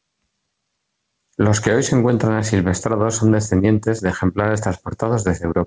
Los que hoy se encuentran asilvestrados son descendientes de ejemplares transportados desde Europa.